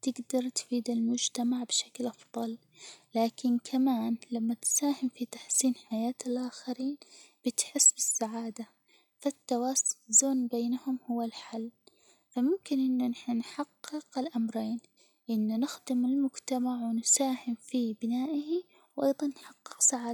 تجدر تفيد المجتمع بشكل أفضل، لكن كمان لما تساهم في تحسين حياة الآخرين بتحس بالسعادة، التوازن بينهم هو الحل، فممكن أنه نحن نحقق الأمرين إنه نخدم المجتمع ونساهم في بنائه، وأيضًا نحقق